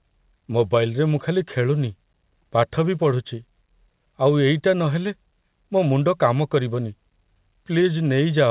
ମୋବାଇଲ୍‌ରେ ମୁଁ ଖାଲି ଖେଳୁନି, ପାଠ ବି ପଢ଼ୁଚି, ଆଉ ଏଇଟା ନହେଲେ ମୋ' ମୁଣ୍ଡ କାମକରିବନି । ପ୍ଲିଜ୍, ନେଇଯାଅନି